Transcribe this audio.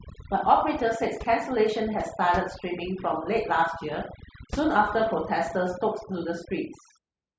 but operators said cancellation had started streaming from late last year soon after protesters took to the streets